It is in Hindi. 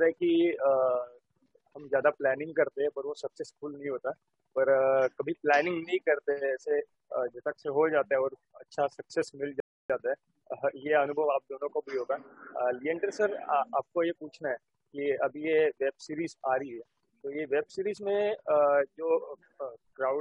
है कि uh, हम ज्यादा प्लानिंग करते हैं पर वो सक्सेसफुल नहीं होता पर uh, कभी प्लानिंग नहीं करते ऐसे uh, झटक से हो जाता है और अच्छा सक्सेस मिल जाता है uh, ये अनुभव आप दोनों को भी होगा uh, सर आपको ये पूछना है कि अभी ये वेब सीरीज आ रही है तो ये वेब सीरीज में uh, जो क्राउड